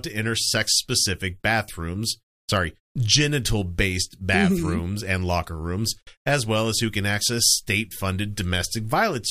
to enter sex-specific bathrooms. Sorry, genital-based mm-hmm. bathrooms and locker rooms, as well as who can access state-funded domestic violence